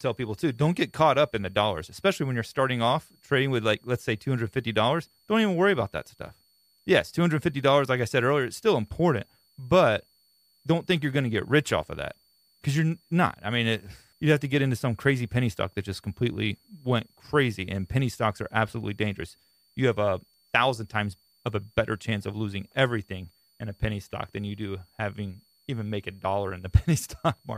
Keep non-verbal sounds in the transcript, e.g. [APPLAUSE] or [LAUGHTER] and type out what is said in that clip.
tell people too, don't get caught up in the dollars, especially when you're starting off trading with like let's say $250, don't even worry about that stuff. Yes, $250 like I said earlier, it's still important, but don't think you're going to get rich off of that because you're not. I mean, it, you'd have to get into some crazy penny stock that just completely went crazy. And penny stocks are absolutely dangerous. You have a thousand times of a better chance of losing everything in a penny stock than you do having even make a dollar in the [LAUGHS] penny stock